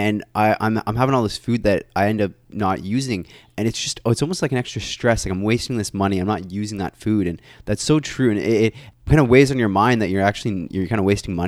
and I I'm I'm having all this food that I end up not using and it's just oh, it's almost like an extra stress. Like I'm wasting this money. I'm not using that food and that's so true. And it, it kind of weighs on your mind that you're actually you're kind of wasting money.